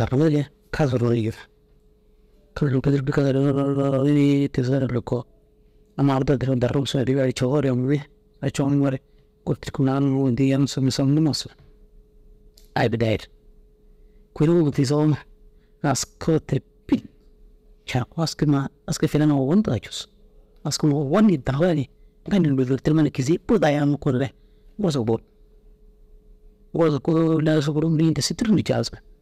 darrimmi dige kazu roni yir tigisoore loko amma erdo addira darim sowere addi gar daa caŋuŋore ôtu tirku addi namu sob niĩma ussu kuru tigisoo ŋa askuu tepi caak aski mana aski filan ŋa owon dîga cussu askuu owon ni dinare ni gali bodoltireme ni kizi bur daa yame koonore gurusu guurug. Gurusu kôoli aski guru mire disii tûrusu caasiŋ,